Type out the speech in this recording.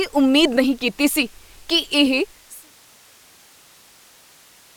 ਉਮੀਦ ਨਹੀਂ ਕੀਤੀ ਸੀ ਕੀ ਇਹ ਸਮਾਰਟ ਫਰਿੱਜ ਮੇਰੇ ਕਰਿਆਨੇ ਦਾ ਧਿਆਨ